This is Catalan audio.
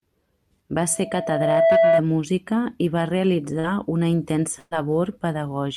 Va ser catedràtic de música i va realitzar una intensa labor pedagògica.